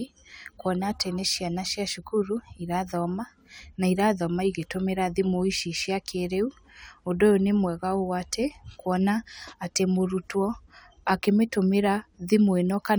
Kuona atĩ nĩ ciana cia cukuru, irathoma, na irathoma igĩtũmĩra thimũ ici cia kĩrĩu. Ũndũ ũyũ nĩ mwega ũũ atĩ, kuona atĩ mũrutwo, akĩmĩtũmĩra thimũ ĩno kana